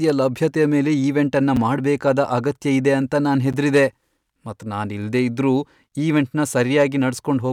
ಲಭ್ಯತೆಯ ಮೇಲೆ ಈವೆಂಟ್ ಅನ್ನ ಮಾಡ್ಬೇಕಾದ ಅಗತ್ಯ ಇದೆ ಅಂತ ನಾನ್ ಹೆದ್ರಿದೆ ಮತ್ ನಾನ್ ಇಲ್ದೆ ಇದ್ರೂ ಈವೆಂಟ್ನ ಸರ್ಯಾಗಿ ನಡ್ಸ್ಕೊಂಡ್